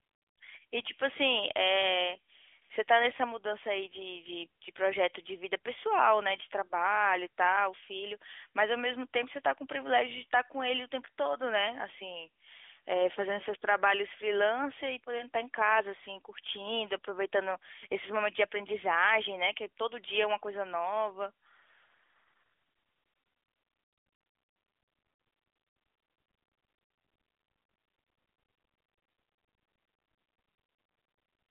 E tipo assim, é, você tá nessa mudança aí de, de, de projeto de vida pessoal, né? De trabalho e tal, filho, mas ao mesmo tempo você tá com o privilégio de estar com ele o tempo todo, né? Assim, é, fazendo seus trabalhos freelancer e podendo estar em casa, assim, curtindo, aproveitando esses momentos de aprendizagem, né? Que é todo dia é uma coisa nova.